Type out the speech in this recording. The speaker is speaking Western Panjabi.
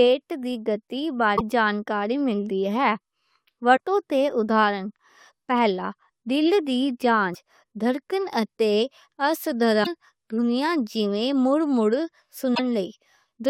پیٹ دی گتی بارے جانکاری مل دی ہے۔ ورتوں تے ادھارن، پہلا دل دی جانچ، دھڑکن اتے اصل دھڑکن دھونیاں جیویں مڑ مڑ سنن لئی۔